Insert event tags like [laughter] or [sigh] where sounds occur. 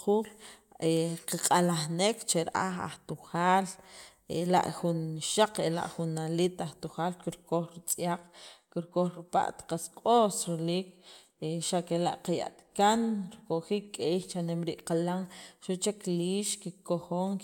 q'uuq' [hesitation] ke q'alajneek che rijaaj aj tujaal ela jun ixaq' jun aliit aj tujaal kirk'oj ritz'iaq kirk'oj ripa't qas q'os riliik [hesitation] xa kela' qa ya takaan rikojiik k'eey chaneem rii' qalan xu' chek liix kik'ojon